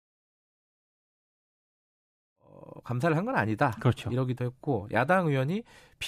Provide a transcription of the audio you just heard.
그래도 이제 뭐 목적을 가지고 어, 감사를 한 건 아니다. 그렇죠. 이러기도 했고 야당 의원이